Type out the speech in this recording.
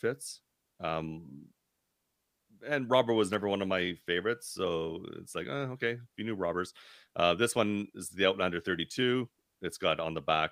outfits. Um, and robber was never one of my favorites, so it's like oh, okay, a few new robbers. Uh, this one is the Outlander 32. It's got on the back